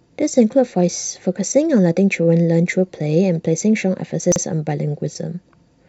these include focusing on letting children learn through play and placing strong emphasis on bilingualism